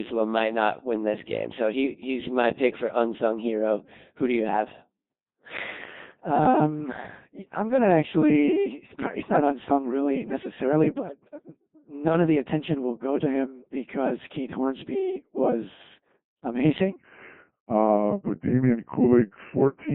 Jerusalem might not win this game. So he he's my pick for unsung hero. Who do you have? Um, I'm going to actually, it's, probably, it's not unsung really necessarily, but none of the attention will go to him because Keith Hornsby was amazing. Uh, but Damian Kulig, 14